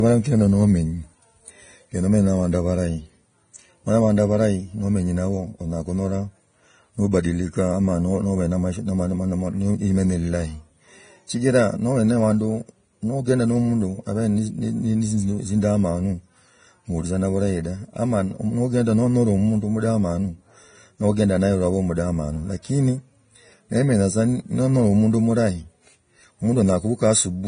Mukibala okenda nomenyi omenya na abandu burahi omanye abandu barahi nomenyi nnaho onyala kunyoraa nabadilikaa ama nob na amaisha ne limenya lilahi sichira nogenda namundu abe ne tzitabia nola omundu omudamanu, nogenda nnaye olaba mudamanu lakini nomenya tsa no mundu murahi omundu onyala kubuka asubuhi